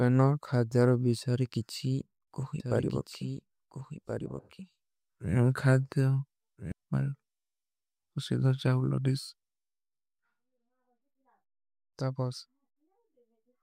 ଖାଜାରୋ ଭୀ ସାରେ କିଛୀ କୋହୀ ପାରୀ ବାକେ। ନହୀଂ ଖାଜ ଦିଯା ପ୍ରସିଦା। ଚାଓ ଲୋଡିସ ତା ବାସ